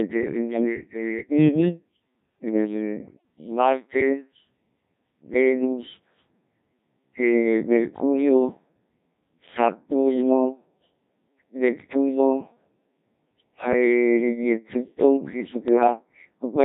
reta, jae marte, venus, tierra, jupiter, neptuno, pluton saturno,